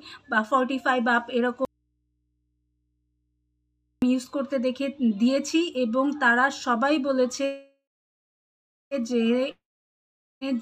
বা forty five up এরকম আমি ইউজ করতে দেখে দিয়েছি এবং তারা সবাই বলেছে যে স্কিনের